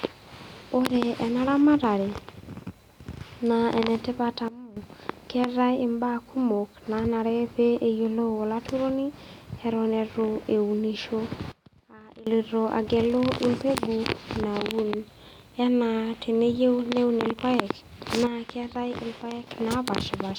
Ore ena ramatare naa enetipat amu keatai imbaa kumok nanare neyolou olaturoni eton eitu eunisho, eloito agelu embegu naun. Anaa teneyeu neun ilpaek, naa keatai ilpaek lopaashipaasha,